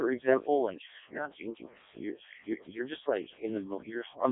for example, like you're not thinking. You're you're you're just like in the mo- you're on